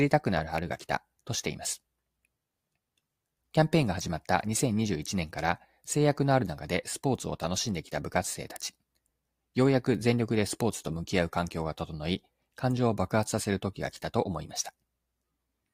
りたくなる春が来たとしています。キャンペーンが始まった2021年から制約のある中でスポーツを楽しんできた部活生たち。ようやく全力でスポーツと向き合う環境が整い、感情を爆発させる時が来たと思いました。